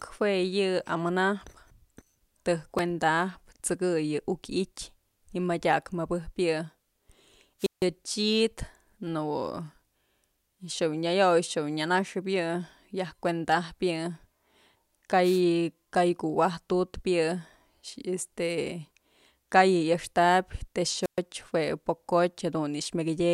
juë yë amanajpë tëjk kuenda'ajpë t'sëkë yë uk i'ityë y madyak mëbëjpë yë yé chid në ko'o nëwë nëyo'oy nëwë nënaxëp yë, yaj kuenda ajpë yë kay kay kuwa'ajtutpë este ka'ay yë yaxtapyë texotyë jue pokotyë jadun yë myëkëdyëyëp.